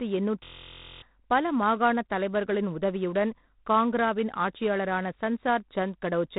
எண்ணூற்று பல மாகாணத் தலைவர்களின் உதவியுடன் காங்க்ராவின் ஆட்சியாளரான சன்சார் சந்த் கடோச்சை